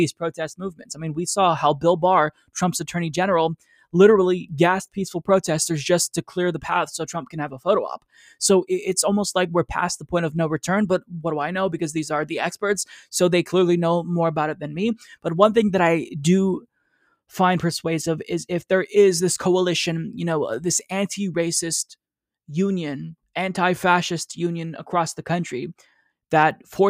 these protest movements. I mean, we saw how Bill Barr, Trump's attorney general, literally gassed peaceful protesters just to clear the path so Trump can have a photo op. So it's almost like we're past the point of no return, but what do I know? Because these are the experts, so they clearly know more about it than me. But one thing that I do find persuasive is if there is this coalition, you know, this anti racist union anti fascist union across the country that